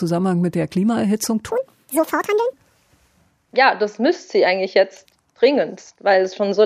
Zusammenhang mit der Klimaerhitzung tun? Sofort handeln? Ja, das müsste sie eigentlich jetzt dringend, weil es schon so